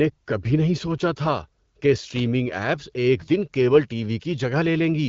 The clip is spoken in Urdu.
نے کبھی نہیں سوچا تھا کہ اسٹریمنگ ایپس ایک دن کیبل ٹی وی کی جگہ لے لیں گی۔